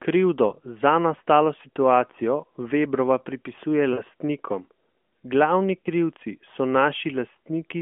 Krivdo za nastalo situacijo Vebrova pripisuje lastnikom: "Glavni krivci so naši lastniki,